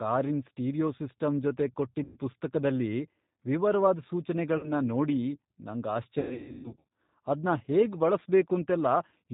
ಕಾರಿನ್ stereo system ಜೊತೆ ಕೊಟ್ಟಿದ್ದ್ ಪುಸ್ತಕ್ದಲ್ಲಿ ವಿವರ್ವಾದ್ ಸೂಚ್ನೆಗಳ್ನ ನೋಡಿ ನಂಗ್ ಆಶ್ಚರ್ಯ ಆಯ್ತು. ಅದ್ನ ಹೇಗ್ ಬಳಸ್ಬೇಕೂಂತೆಲ್ಲ